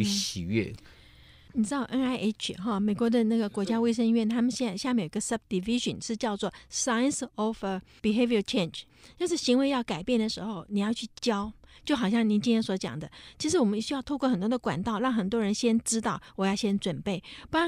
喜悦。你知道 N I H 哈，美国的那个国家卫生院，他们现在下面有个 subdivision 是叫做 science of behavior change，就是行为要改变的时候，你要去教，就好像您今天所讲的，其实我们需要透过很多的管道，让很多人先知道我要先准备，不然